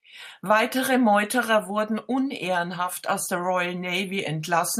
Weitere Meuterer wurden unehrenhaft aus der Royal Navy entlassen